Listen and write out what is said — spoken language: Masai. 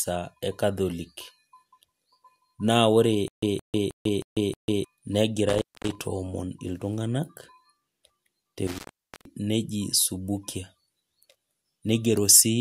e catholic na ore negirai aitoomon ltunganak neji subukia nigero si